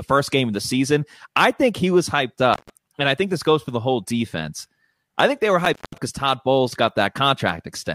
first game of the season. I think he was hyped up. And I think this goes for the whole defense. I think they were because Todd Bowles got that contract